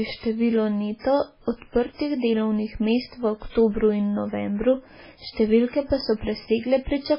število neto odprtih delovnih mest v oktobru in novembru, številke pa so presegle